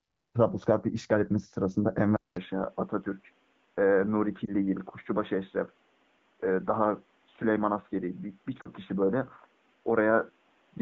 Trablusgarp'ı işgal etmesi sırasında Enver Paşa, Atatürk, e, Nuri Killigil, Kuşçubaşı Eşref, e, daha Süleyman Askeri bir- birçok kişi böyle oraya